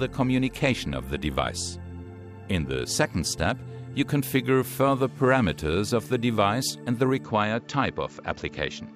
the communication of the device. In the second step, you configure further parameters of the device and the required type of application.